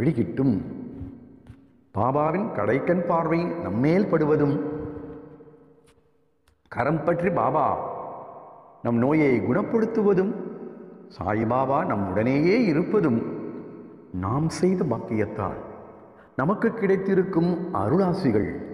வழிகிட்டும் பாபாவின் கடைக்கண் பார்வை நம்மேல் படுவதும் கரம் பற்றி பாபா நம் நோயை குணப்படுத்துவதும் சாய்பாபா நம் உடனேயே இருப்பதும் நாம் செய்த பாக்கியத்தால் நமக்கு கிடைத்திருக்கும் அருளாசிகள்